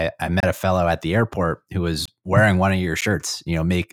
I, I met a fellow at the airport who was wearing one of your shirts. You know, make